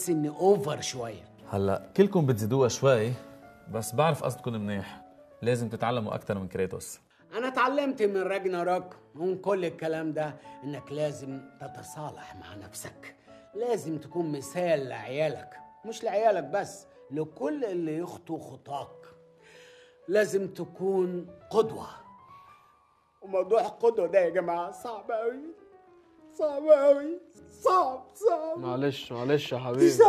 اني اوفر شويه هلا كلكم بتزيدوها شوي بس بعرف قصدكم منيح لازم تتعلموا اكثر من كريتوس انا اتعلمت من راجنا روك ومن كل الكلام ده انك لازم تتصالح مع نفسك لازم تكون مثال لعيالك مش لعيالك بس لكل اللي يخطوا خطاك لازم تكون قدوه وموضوع القدوه ده يا جماعه صعب قوي صعب قوي صعب صعب معلش معلش يا حبيبي صعب